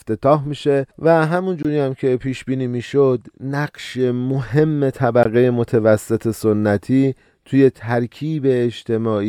افتتاح میشه و همون جوری هم که پیش بینی میشد نقش مهم طبقه متوسط سنتی توی ترکیب اجتماعی